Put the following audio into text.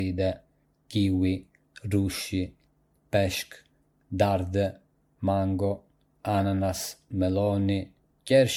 kiwi, rrushi, peshkë, dardhë, mango, ananas, melo, qershi dhe boronica. Çdo frut ka një shije unike dhe ofron lëndë